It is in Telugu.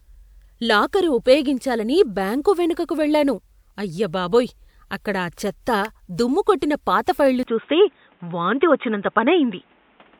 లాకరు ఉపయోగించాలని బ్యాంకు వెనుకకు వెళ్ళాను. అయ్యబాబోయ్, అక్కడ ఆ చెత్త, దుమ్ముకొట్టిన పాత ఫైళ్లు చూస్తే వాంతి వచ్చినంత పని అయింది.